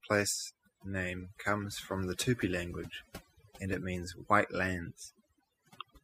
place name comes from the Tupi language, and it means "White Lands".